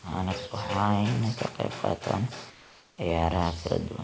waxayna ka qayb qaataan ciyaaraha kala duwan.